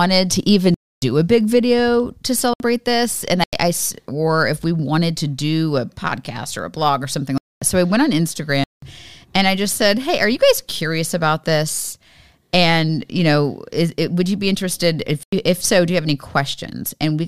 wanted to even do a big video to celebrate this, and I, I, or if we wanted to do a podcast or a blog or something that. So I went on Instagram, and I just said, "Hey, are you guys curious about this?" and you know is it, would you be interested if you if so do you have any questions and we